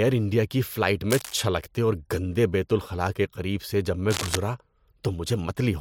year India کی flight میں چھلکتے اور گندے بیت الخلا کے قریب سے جب میں گزرا تو مجھے متلی